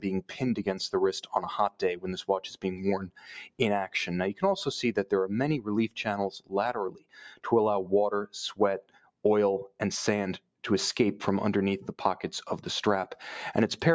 being pinned against the wrist on a hot day when this watch is being worn in action. Now, you can also see that there are many relief channels laterally to allow water, sweat, oil, and sand to escape from underneath the pockets of the strap, and it's paired